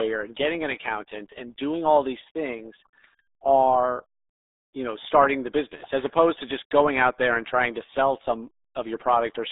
and getting an accountant and doing all these things are you know starting the business as opposed to just going out there and trying to sell some of your product or